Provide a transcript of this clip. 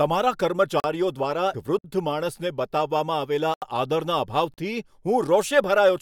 તમારા કર્મચારીઓ દ્વારા વૃદ્ધ માણસને બતાવવામાં આવેલા આદરના અભાવથી હું રોષે ભરાયો